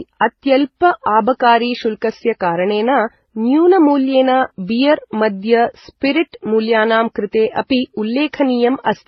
अत्यल्प आबकारी शुल्कस्य कारणेन न्यूनमूल्येन बीयर मद्य स्पिरिट् मूल्यानां कृते अपि उल्लेखनीयम् अस्ति ।